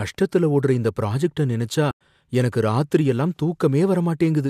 நஷ்டத்துல ஓடுற இந்த பிராஜக்ட்ட நனைச்சா எனக்கு ராத்திரியெல்லாம் தூக்கமே வர மாட்டேங்குது.